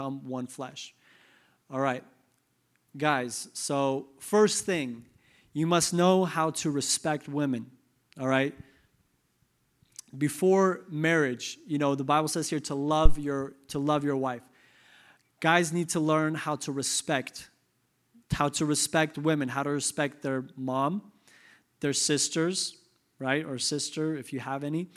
become one flesh. All right, guys, so first thing, you must know how to respect women, all right? Before marriage, you know, the Bible says here to love your to love your wife. Guys need to learn how to respect how to respect women, how to respect their mom, their sisters, right? Or sister if you have any.